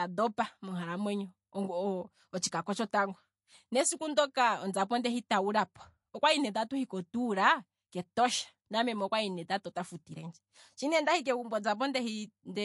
ndopa monkalamwenyo, otshikako tshotango, nesiku ndoka onzapo ondehi tuulapo, okwali ne tatu hi kotuula ketosha, na meme okwali ne tati otafutilendje, shi ne ndahi kegumbo onzapo ndehi